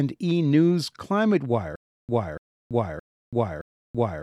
E&E News Climate Wire.